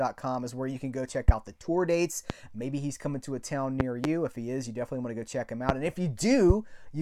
is where you can go check out the tour dates. Maybe he's coming to a town near you. If he is, you definitely want to go check him out. And if you do, you